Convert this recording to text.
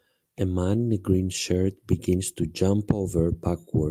A man in a green shirt begins to jump over backwards